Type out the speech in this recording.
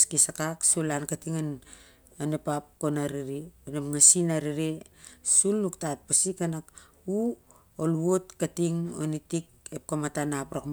kes akak sul lan kating onep ap ken arere an ep nasin arere sul nuktat pasi kanak na nol wot kating on i tik kamatan ap rak